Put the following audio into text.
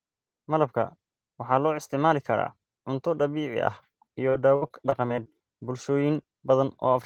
Malabka waxaa loo isticmaali karaa cunto dabiici ah iyo dawo dhaqameed bulshooyin badan oo